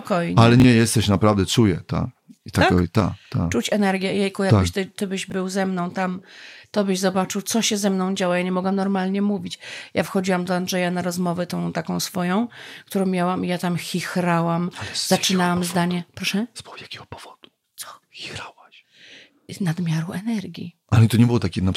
spokojnie. Ale nie, jesteś naprawdę, czuję, tak. I tak? tak? Ta, ta. Czuć energię. Jejku, jakbyś tak. ty, ty byś był ze mną tam, to byś zobaczył, co się ze mną działo. Ja nie mogłam normalnie mówić. Ja wchodziłam do Andrzeja na rozmowę tą taką swoją, którą miałam i ja tam chichrałam. Zaczynałam zdanie. Proszę? Z jakiego powodu? Z nadmiaru energii. Ale to nie było takie na